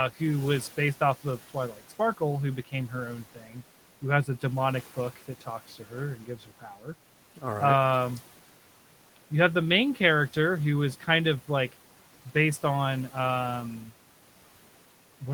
who was based off of Twilight Sparkle, who became her own thing, who has a demonic book that talks to her and gives her power. All right. Um, you have the main character who is kind of like based on um, what